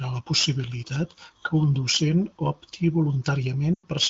la possibilitat que un docent opti voluntàriament per